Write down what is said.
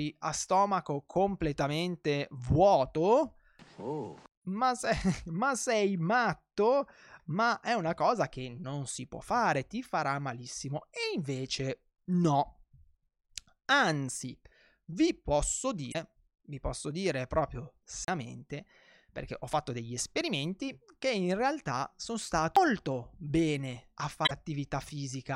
a stomaco completamente vuoto. Oh. Ma, sei, ma sei matto? Ma è una cosa che non si può fare, ti farà malissimo. E invece no. Anzi, vi posso dire, vi posso dire proprio serenamente, perché ho fatto degli esperimenti che in realtà sono stato molto bene a fare attività fisica